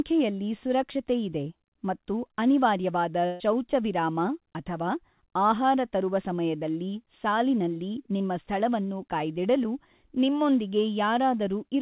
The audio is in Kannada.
ಸಂಖ್ಯೆಯಲ್ಲಿ ಸುರಕ್ಷತೆ ಇದೆ ಮತ್ತು ಅನಿವಾರ್ಯವಾದ ಶೌಚ ವಿರಾಮ ಅಥವಾ ಆಹಾರ ತರುವ ಸಮಯದಲ್ಲಿ ಸಾಲಿನಲ್ಲಿ ನಿಮ್ಮ ಸ್ಥಳವನ್ನು ಕಾಯ್ದಿಡಲು ನಿಮ್ಮೊಂದಿಗೆ ಯಾರಾದರೂ